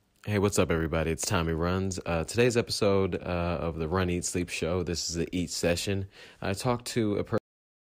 Hey, what's up, everybody? It's Tommy Runs. Uh, today's episode uh, of the Run Eat Sleep Show. This is the Eat Session. I talked to a person